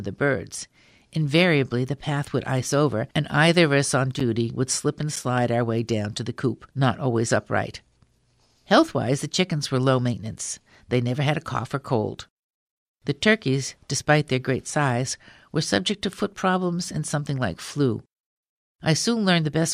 the birds. Invariably, the path would ice over, and either of us on duty would slip and slide our way down to the coop, not always upright. Health wise, the chickens were low maintenance. They never had a cough or cold. The turkeys, despite their great size, were subject to foot problems and something like flu. I soon learned the best